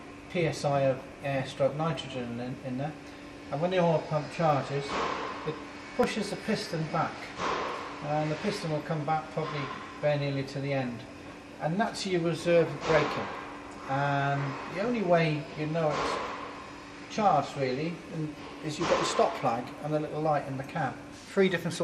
psi of air stroke nitrogen in, in there, and when the oil pump charges, it pushes the piston back, and the piston will come back probably very nearly to the end, and that's your reserve braking. And the only way you know it's Charged really and is you've got the stop plug and the little light in the cab. Three different